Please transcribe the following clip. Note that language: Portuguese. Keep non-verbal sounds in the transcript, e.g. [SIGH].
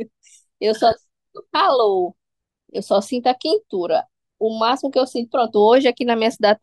Eu só [LAUGHS] sinto calor, eu só sinto a quentura. O máximo que eu sinto, pronto, hoje aqui na minha cidade